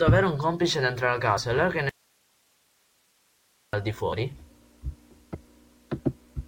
avere un complice dentro la casa e allora che dal di fuori?